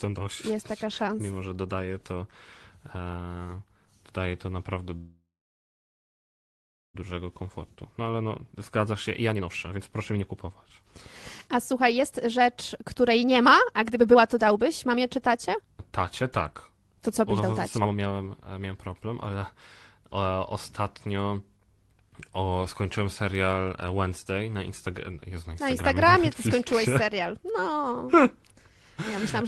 to nosić. Jest taka szansa. Mimo, że dodaje to e, dodaje to naprawdę dużego komfortu. No ale no, zgadzasz się, ja nie noszę, więc proszę mi nie kupować. A słuchaj, jest rzecz, której nie ma, a gdyby była, to dałbyś mamie czy tacie? Tacie, tak. To co byś dał tacie? Z mamą miałem, e, miałem problem, ale o, ostatnio o, skończyłem serial e, Wednesday na, Instag- Jezu, na Instagramie. Na Instagramie ty skończyłeś serial. No. Ja myślałam,